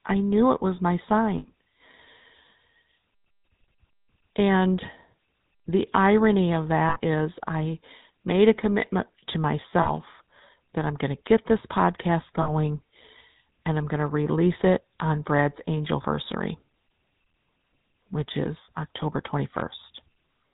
I knew it was my sign. And the irony of that is, I made a commitment to myself that I'm going to get this podcast going and I'm going to release it on Brad's anniversary, which is October 21st.